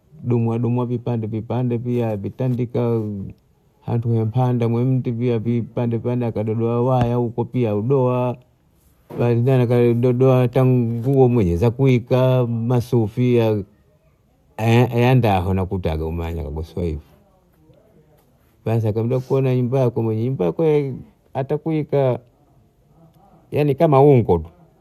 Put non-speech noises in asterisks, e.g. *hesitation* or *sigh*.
domoa domoa vipande vipande pia avitandika ahapanda mwe mti vipande pande akadodoa waya huko pia hudoa *noise* baadae tena dodoa hata nguo mwia za kuwika masufia ya *hesitation* ya ndaho nakutaga mwagosoe basi akamwambia kuwa na nyumba yako mwenyewe, nyumba yako hata kuwika, yani kama ungo